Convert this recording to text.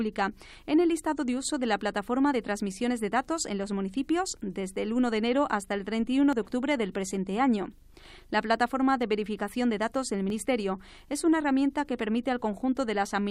Pública, en el listado de uso de la plataforma de transmisiones de datos en los municipios desde el 1 de enero hasta el 31 de octubre del presente año. La plataforma de verificación de datos del Ministerio es una herramienta que permite al conjunto de las